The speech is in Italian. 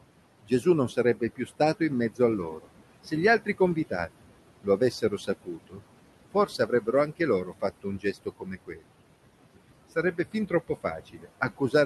Gesù non sarebbe più stato in mezzo a loro. Se gli altri convitati lo avessero saputo, forse avrebbero anche loro fatto un gesto come quello. Sarebbe fin troppo facile accusare quegli